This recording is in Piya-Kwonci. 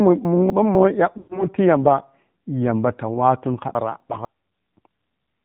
konong